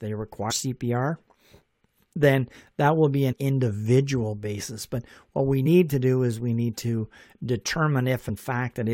they require CPR, then that will be an individual basis. But what we need to do is we need to determine if, in fact, it